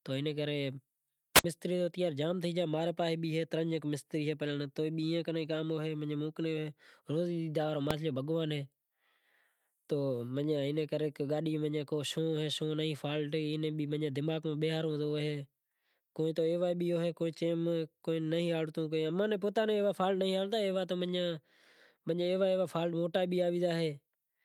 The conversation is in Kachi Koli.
تو اینے کرے مستری بھی زام تھے گیا میں کنیں ترن مستری سیں تو کڈی ایئے کنے کام ہوئے تو کنیں موں کنیں ہوئے روزی تو ماتھے بھگوان نے ہاتھ میں سے تو گاڈیمیں شوں اے شوں اے فالٹ اینی بھی دماغ میں بیہارو سیں، کوئی ایوا بھی اہیں کہ چیم اماں نے کوئی فالٹ نتھی پنڑ